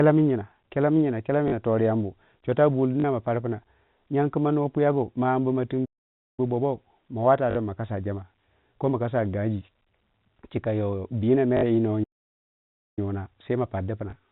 kelamin yina kelamin yina toh riyanbu chuta buldina ma parpina yingu ku ma nufeuyagu ma aminbu ma tinbu bobowu ma wata don ma kasa jammai ko ma kasa ngaji shika yo binna mer wuno yona abba sai ma pardu pina